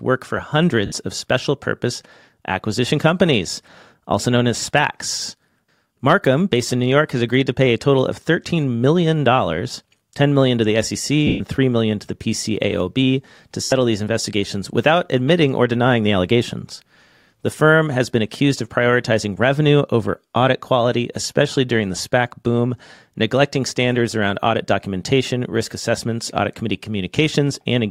work for hundreds of special purpose acquisition companies, also known as SPACs. Marcum, based in New York, has agreed to pay a total of $13 million, $10 million to the SEC and $3 million to the PCAOB to settle these investigations without admitting or denying the allegations. The firm has been accused of prioritizing revenue over audit quality, especially during the SPAC boom, neglecting standards around audit documentation, risk assessments, audit committee communications, and